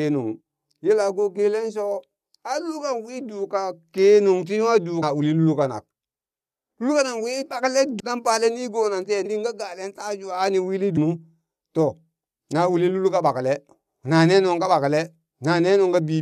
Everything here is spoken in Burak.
kenung yelako gelen sho a lulkan wi duka kenung tiwa du wi lul kanak, lo kana wii ɓakle nan bale nigonan tee ringa gale ta jwa ani wili nu to na uli lulka ɓakle, nane nungka ɓakle nane nungka